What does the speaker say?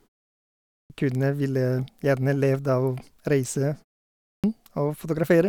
kunne, ville jeg gjerne levd av å reise og fotografere.